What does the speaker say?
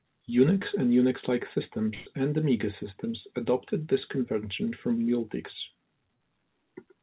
Unix and Unix-like systems, and Amiga systems, adopted this convention from Multics.